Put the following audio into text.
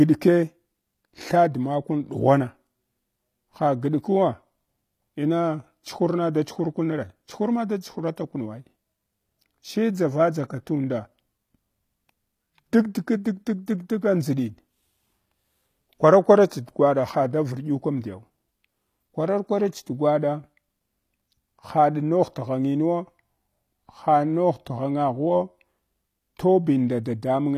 gaɗke thad makun ɗughwana ha gaɗkuwa ina chuhurna da chuhurka re chuhurma da chuhurata kunwa ai she dgavadʒaka tunda dakdka dak dak dak daka ndʒɗin kwarakwa rats t’ gwada ha da vanggukam ndiyaw kwaran kwarch t’gwaɗa haɗ nogh t’ ghanginwo, ha nogh t' ghanyaghuwo tobin nda adamange